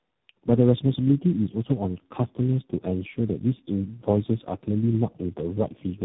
but the responsibility is also on customers to ensure that these invoices are clearly marked with the right